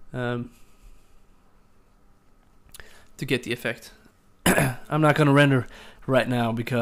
Um, to get the effect. I'm not gonna render right now